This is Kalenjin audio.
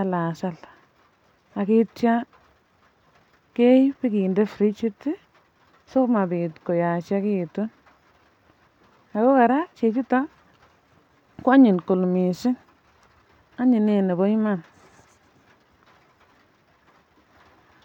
chekakitelesi ago kakisir